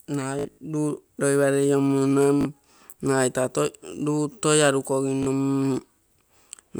Nagai luu loiparei iomuno nagai taa luu toi arukogiro